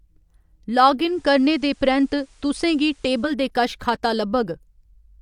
लाग in करने दे परैंत्त, तुसें गी टेबल दे कश खाता लब्भग।